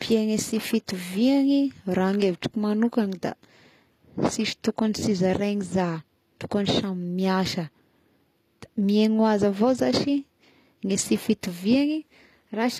hampihegna sy fitoviagny, raha ny hevitrako manokagny da sisy tokogny sy zaraigny za, tokogny samy miasa da mihegna avy avao zashy ny sy fitoviagny raha